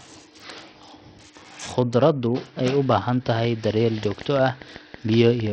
khudaaru ay u baahan tahay daryeel joogto ah, biyo,